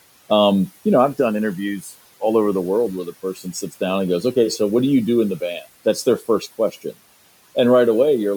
Um, you know, I've done interviews all over the world where the person sits down and goes, "Okay, so what do you do in the band?" That's their first question, and right away you're